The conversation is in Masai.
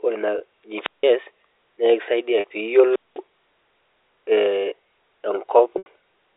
ore naa GPS naa ekisiadia pee iyiolou ee enkop